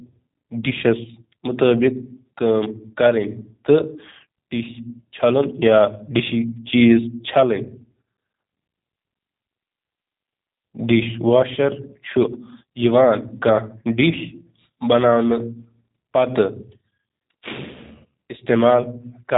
کرُن، کُک سامان تہٕ بانہٕ پٲنۍ پانے صاف